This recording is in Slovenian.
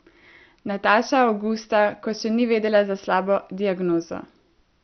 Nataša avgusta, ko še ni vedela za slabo diagnozo.